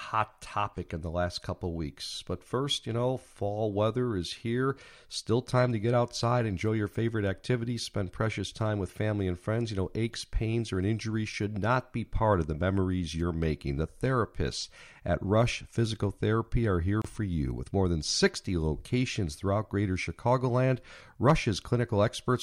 hot topic in the last couple weeks. But first, you know, fall weather is here. Still time to get outside, enjoy your favorite activities, spend precious time with family and friends. You know, aches, pains, or an injury should not be part of the memories you're making. The therapists at Rush Physical Therapy are here for you. With more than 60 locations throughout greater Chicagoland, Rush's clinical experts